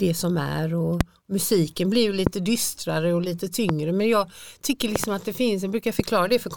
det som är. Och musiken blir ju lite dystrare och lite tyngre men jag tycker liksom att det finns, jag brukar förklara det för